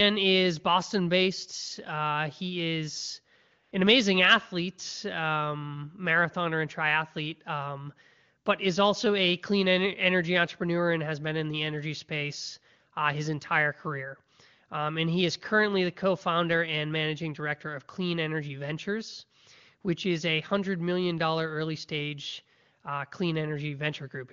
is Boston based. he is an amazing athlete, um, marathoner and triathlete, um, but is also a clean en- energy entrepreneur and has been in the energy space uh, his entire career. Um, and he is currently the co founder and managing director of Clean Energy Ventures, which is a $100 million early stage uh, clean energy venture group